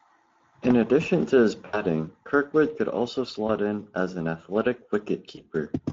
In addition to his batting, Kirkwood could also slot in as an athletic wicket-keeper.